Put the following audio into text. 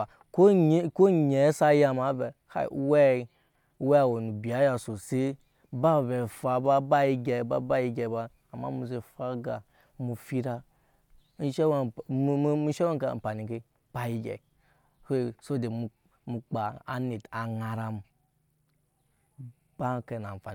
ko onƴɛ sa ya ma avɛ owɛi owe a we nu biyya sosai be ovɛ afa ba ba egei ba ba egei ba amma emu ze fwa mu fira enshe we ampani yke ba egyei kew sobo de mu mu kpaa anit aŋara mu ba enke na ampani